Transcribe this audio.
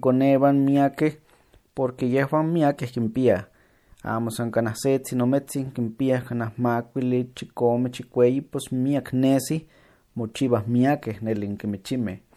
inkonewan miakeh, porque yehwan miakeh kinpiah, amo san kaneh setzin ometzin, kinpiah kanah makuilli, chikome, chikueyi pos miak nesi, mochiwah miakeh neli n kimichinmeh,